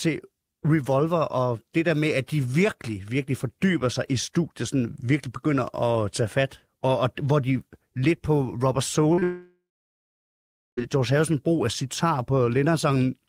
til Revolver og det der med, at de virkelig, virkelig fordyber sig i studiet, sådan virkelig begynder at tage fat, og, og hvor de lidt på Robert Soul George Harrison brug af sitar på lennart sangen